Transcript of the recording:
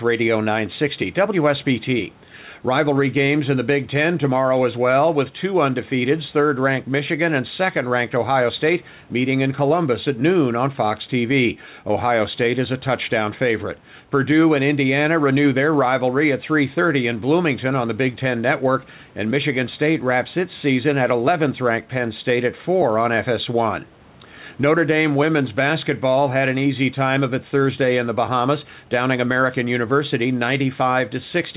Radio 960 WS. WSBT. Rivalry games in the Big Ten tomorrow as well, with two undefeateds, third ranked Michigan and second ranked Ohio State, meeting in Columbus at noon on Fox TV. Ohio State is a touchdown favorite. Purdue and Indiana renew their rivalry at 3.30 in Bloomington on the Big Ten Network, and Michigan State wraps its season at 11th ranked Penn State at 4 on FS1. Notre Dame women's basketball had an easy time of it Thursday in the Bahamas, downing American University 95 to 60.